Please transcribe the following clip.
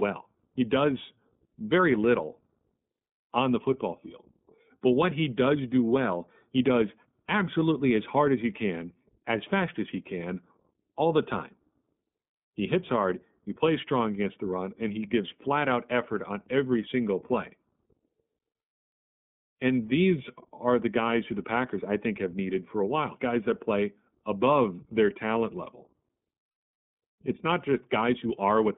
well. He does very little on the football field. But what he does do well, he does absolutely as hard as he can, as fast as he can, all the time. He hits hard, he plays strong against the run, and he gives flat out effort on every single play. And these are the guys who the Packers, I think, have needed for a while guys that play above their talent level. It's not just guys who are what